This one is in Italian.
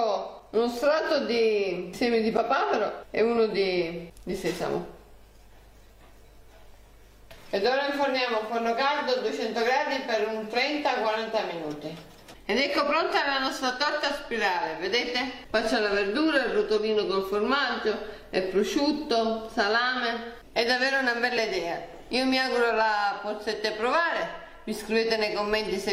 uno strato di semi di papavero e uno di, di sesamo. Ed ora inforniamo a forno caldo a 200 gradi per un 30-40 minuti. Ed ecco pronta la nostra torta a spirale, vedete? Faccio la verdura, il rotolino col formaggio, il prosciutto, salame. È davvero una bella idea. Io mi auguro la possiate provare. Mi scrivete nei commenti se